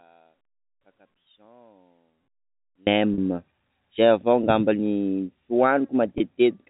nem a, zay avao ngamba no hoaniko matetitetika